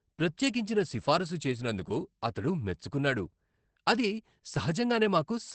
ప్రత్యేకించిన సిఫారసు చేసినందుకు అతడు మెచ్చుకున్నాడు, అది సహజంగానే మాకు